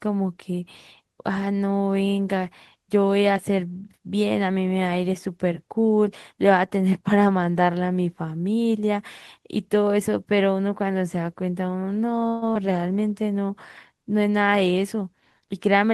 como que, ah, no, venga, yo voy a hacer bien, a mí me va a ir súper cool, le va a tener para mandarle a mi familia y todo eso, pero uno cuando se da cuenta, uno no, realmente no, no es nada de eso. Y créanme